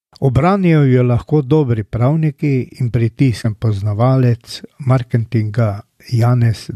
Obranijo jo lahko dobri pravniki in pritisk poznavalec marketinga Janez